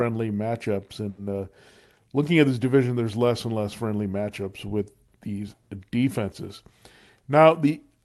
friendly matchups. And uh, looking at this division, there's less and less friendly matchups with these defenses. Now, the